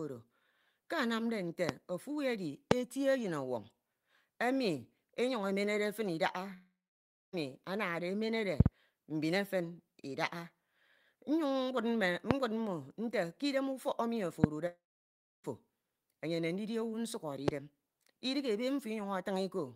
oro. ke anamde nte ofo uyedi eti eninọnwọñ emi emenerede fin emi anade emenere mbin efen idaha. Nmyuñ nwud mmo nte ke idem ufọk emi of edude mfo. enyene ndidi owu nsukhore idem. idighe ebe mfo inyuñ ita tin iko.